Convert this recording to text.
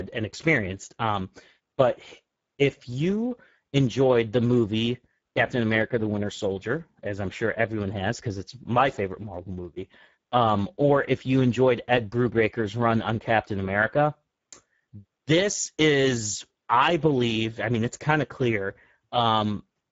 and experienced. Um, but if you enjoyed the movie Captain America: The Winter Soldier, as I'm sure everyone has, because it's my favorite Marvel movie, um, or if you enjoyed Ed Brubaker's run on Captain America, this is, I believe, I mean, it's kind of clear. Um,